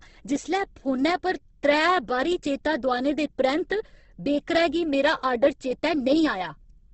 जिसलै फोनै पर त्रै बारी चेता दुआने दे परैंत्त बेकरै गी मेरा आर्डर चेतै नेईं आया।